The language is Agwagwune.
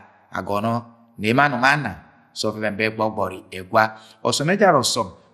agọnọ ne emo anọng ana sẹ ovẹvẹn bẹ gbọgbọri ẹgwa ọsọm ẹjara wẹ